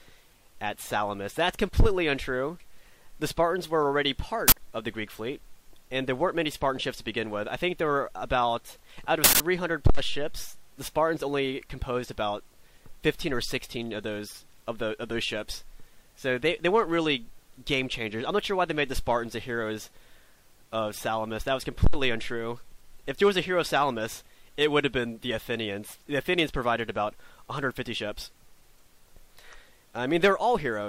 at Salamis. That's completely untrue. The Spartans were already part of the Greek fleet, and there weren't many Spartan ships to begin with. I think there were about out of 300 plus ships. The Spartans only composed about 15 or 16 of those of the of those ships, so they they weren't really game changers. I'm not sure why they made the Spartans the heroes of Salamis. That was completely untrue. If there was a hero Salamis, it would have been the Athenians. The Athenians provided about 150 ships. I mean, they're all heroes,